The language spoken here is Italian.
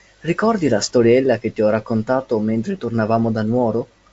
Ricordi la storiella che ti ho raccontato mentre tornavamo da Nuoro?